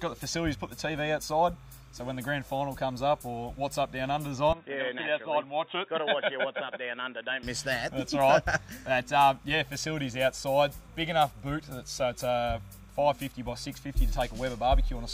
got the facilities. Put the TV outside. So when the grand final comes up or What's Up Down Under's on, yeah, you'll sit outside and watch it. Got to watch your What's Up Down Under. Don't miss that. That's right. That's uh, yeah, facilities outside, big enough boot. That's, so it's a uh, 550 by 650 to take a Weber barbecue on a